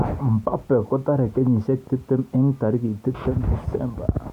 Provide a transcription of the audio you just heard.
Mbappe kotarei kenyisiek 20 eng tarik20 Desemba.